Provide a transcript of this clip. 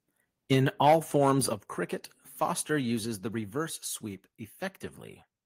In all forms of cricket, Foster uses the reverse sweep effectively.